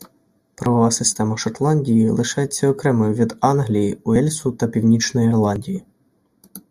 Правова система Шотландії залишається окремою від Англії, Уельсу та Північної Ірландії.